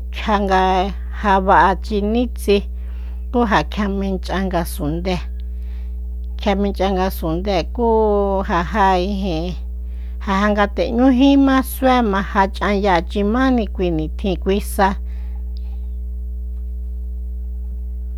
kjia nga ja ba’achini tsi kú ja kjia mench’an ngasunde kjia mench’an ngasunde kú ja je ijin ja je nguete ‘ñujínma suéma je ch’anyachimani kui nitjin kui sa